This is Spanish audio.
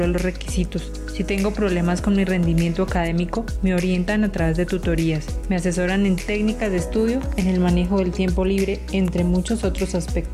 los requisitos. Si tengo problemas con mi rendimiento académico, me orientan a través de tutorías. Me asesoran en técnicas de estudio, en el manejo del tiempo libre, entre muchos otros aspectos.